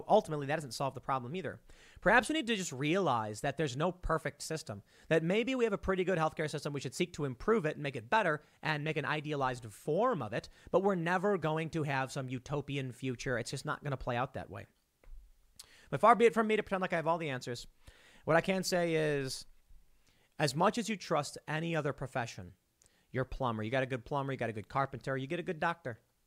ultimately, that doesn't solve the problem either. Perhaps we need to just realize that there's no perfect system, that maybe we have a pretty good healthcare system. We should seek to improve it and make it better and make an idealized form of it, but we're never going to have some utopian future. It's just not going to play out that way. But far be it from me to pretend like I have all the answers. What I can say is as much as you trust any other profession, your plumber, you got a good plumber, you got a good carpenter, you get a good doctor.